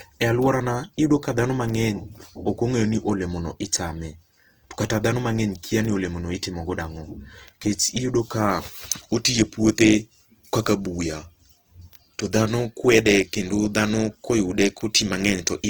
e alworana, iyudo ka dhano mang'eny ok ong'eyo ni olemono ichame, to kata dhano mang'eny okia ni olemono itimo godo ang'o. Nikech iyudo ka oti e puothe kaka buya to dhano kwede kendo dhano koyude koti mang'eny to